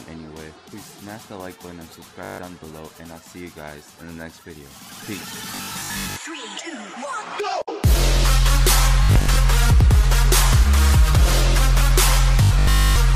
any way. Please smash that like button and subscribe down below and I'll see you guys in the next video. Peace.